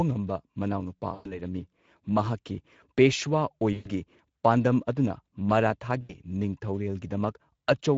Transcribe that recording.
ꯉꯝꯕ ꯃꯅꯥꯎꯅꯨꯄꯥ ꯂꯩꯔꯝꯃꯤ, ꯃꯍꯥꯛꯀꯤ ꯄꯦꯁ꯭ꯋꯥ ꯑꯣꯏꯕꯒꯤ ꯄꯥꯟꯗꯝ ꯑꯗꯨꯅ ꯃꯔꯥꯊꯥꯒꯤ ꯅꯤꯡꯊꯧꯔꯦꯜꯒꯤꯗꯃꯛ ꯑꯆꯧꯕ